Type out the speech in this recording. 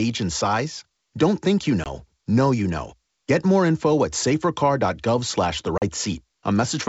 age and size? Don't think you know. Know you know. Get more info at safercar.gov slash the right seat. A message